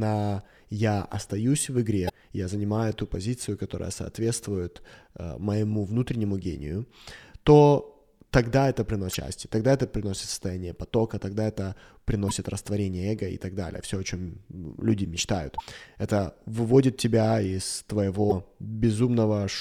на я остаюсь в игре, я занимаю ту позицию, которая соответствует э, моему внутреннему гению, то тогда это приносит счастье, тогда это приносит состояние потока, тогда это приносит растворение эго и так далее, все, о чем люди мечтают. Это выводит тебя из твоего безумного